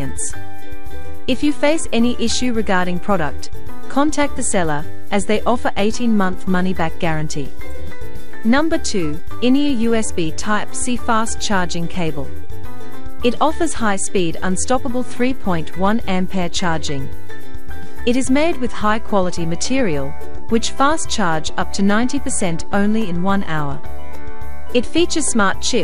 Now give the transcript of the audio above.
If you face any issue regarding product, contact the seller as they offer 18-month money-back guarantee. Number 2, INIU USB Type-C Fast Charging Cable. It offers high-speed unstoppable 3.1 ampere charging. It is made with high-quality material which fast charge up to 90% only in one hour. It features smart chip,